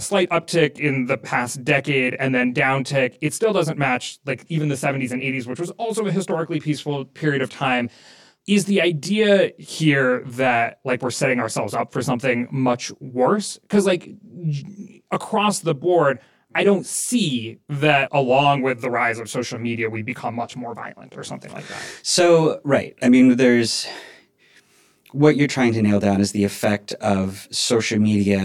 slight uptick in the past decade and then downtick, it still doesn't match like even the 70s and 80s, which was also a historically peaceful period of time. Is the idea here that like we're setting ourselves up for something much worse? Because like across the board, I don't see that along with the rise of social media, we've become much more violent or something like that. So, right. I mean, there's what you're trying to nail down is the effect of social media.